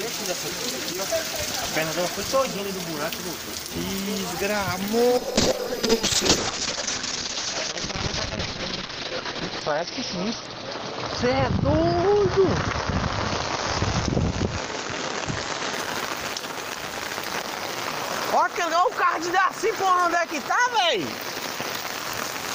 Dentro dessa aqui, ó. A perna dela foi todinha ali no buraco e voltou. Desgramou, moço. Agora tá, a água tá descendo. Parece que sim. Você é doido. Olha que legal o carro de Darcy por onde é que tá, véi.